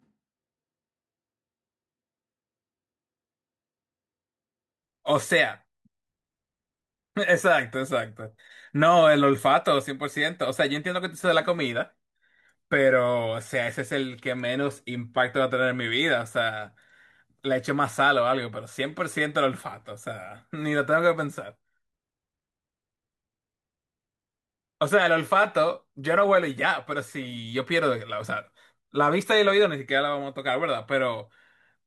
O sea, exacto, exacto. No, el olfato, cien por ciento O sea, yo entiendo que te de la comida, pero, o sea, ese es el que menos impacto va a tener en mi vida. O sea, le echo más sal o algo, pero 100% el olfato, o sea, ni lo tengo que pensar. O sea, el olfato, yo no huelo y ya, pero si yo pierdo, la, o sea, la vista y el oído ni siquiera la vamos a tocar, ¿verdad? Pero,